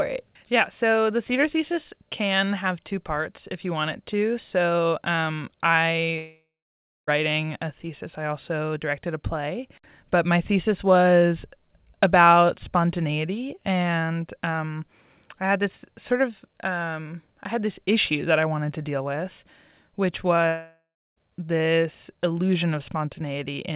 it? Yeah, so the theater thesis can have two parts if you want it to. So, um, I, writing a thesis, I also directed a play. But my thesis was about spontaneity, and um, I had this sort of, um, I had this issue that I wanted to deal with, which was this illusion of spontaneity